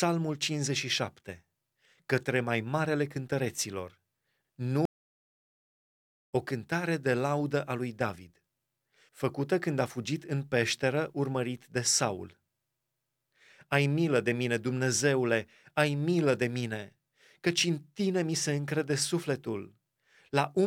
Psalmul 57, către mai marele cântăreților, nu o cântare de laudă a lui David, făcută când a fugit în peșteră urmărit de Saul. Ai milă de mine, Dumnezeule, ai milă de mine, căci în tine mi se încrede sufletul. La